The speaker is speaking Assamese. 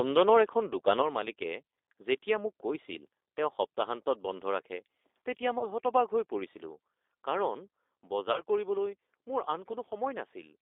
লণ্ডনৰ এখন দোকানৰ মালিকে যেতিয়া মোক কৈছিল তেওঁ সপ্তাহান্তত বন্ধ ৰাখে তেতিয়া মই হতবাক হৈ পৰিছিলোঁ কাৰণ বজাৰ কৰিবলৈ মোৰ আন কোনো সময় নাছিল।